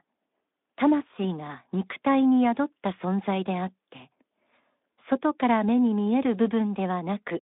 魂が肉体に宿った存在であって外から目に見える部分ではなく